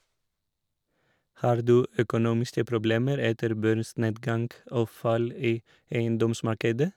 - Har du økonomiske problemer etter børsnedgang og fall i eiendomsmarkedet?